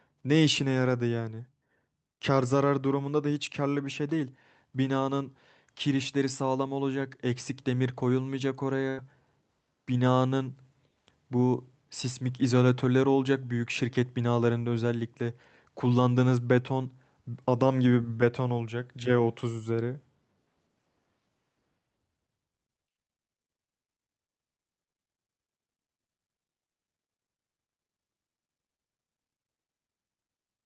ne işine yaradı yani? Kar zarar durumunda da hiç karlı bir şey değil. Binanın kirişleri sağlam olacak, eksik demir koyulmayacak oraya. Binanın bu sismik izolatörleri olacak büyük şirket binalarında özellikle. Kullandığınız beton adam gibi bir beton olacak C30 üzeri.